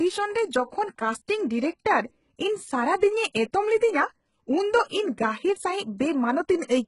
ᱚᱰᱤᱥᱚᱱᱨᱮ ᱡᱚᱠᱷᱚᱱ casting director ᱤᱧ ᱥᱟᱨᱟ ᱫᱤᱱᱮ ᱮᱛᱚᱢ ᱞᱤᱫᱤᱧᱟ ᱩᱱᱫᱚ ᱤᱧ ᱜᱟᱹᱦᱤᱨ ᱥᱟᱹᱦᱤᱡ ᱵᱮᱼᱢᱟᱱᱚᱛ ᱤᱧ